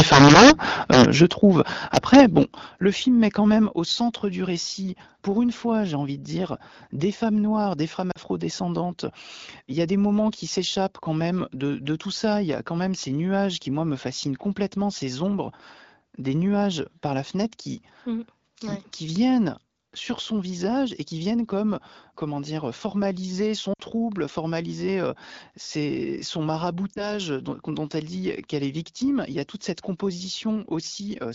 femmes-là, euh, je trouve. Après, bon, le film met quand même au centre du récit, pour une fois, j'ai envie de dire, des femmes noires, des femmes afro-descendantes. Il y a des moments qui s'échappent quand même de, tout ça. Il y a quand même ces nuages qui, moi, me fascinent complètement, ces ombres, des nuages par la fenêtre qui, mmh. qui viennent sur son visage et qui viennent comme, comment dire, formaliser son trouble, formaliser euh, ses, son maraboutage dont, elle dit qu'elle est victime. Il y a toute cette composition aussi euh,